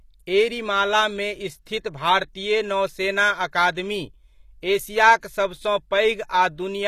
एड़िमालामे स्थित भारतीय नौसेना अकादमी, एशियाक सभसँ पैघ आ दुनिआक